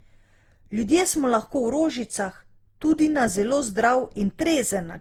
Ljudje smo lahko v rožicah tudi na zelo zdrav in trezen